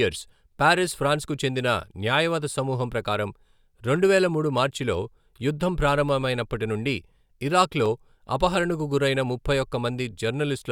Paris, ఫ్రాన్స్కు చెందిన న్యాయవాద సమూహం ప్రకారం, రెండువేల మూడు మార్చిలో యుద్ధం ప్రారంభమైనప్పటి నుండి ఇరాక్లో అపహరణకు గురైన ముప్పై ఒక్క మంది జర్నలిస్టులలో